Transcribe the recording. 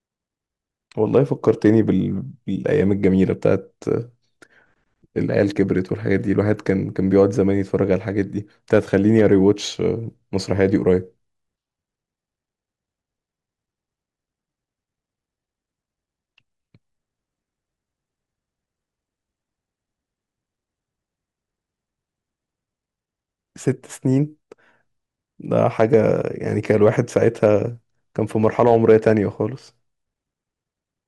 والله فكرتني بال... بالأيام الجميلة بتاعت العيال كبرت والحاجات دي الواحد كان كان بيقعد زمان يتفرج على الحاجات دي بتاعت خليني أري واتش المسرحية دي قريب ست سنين ده حاجة يعني كان الواحد ساعتها كان في مرحلة عمرية تانية خالص